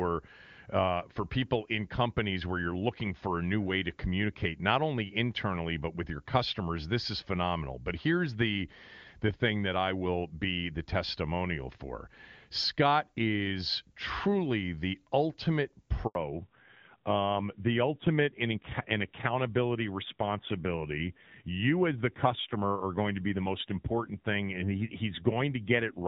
for. Uh, for people in companies where you're looking for a new way to communicate, not only internally but with your customers, this is phenomenal. But here's the the thing that I will be the testimonial for. Scott is truly the ultimate pro um, the ultimate in, in accountability responsibility. You, as the customer, are going to be the most important thing, and he, he's going to get it